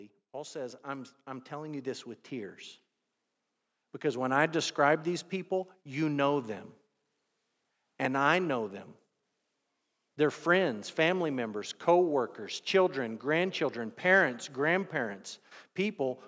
Paul says, I'm, I'm telling you this with tears. Because when I describe these people, you know them. And I know them. They're friends, family members, co workers, children, grandchildren, parents, grandparents, people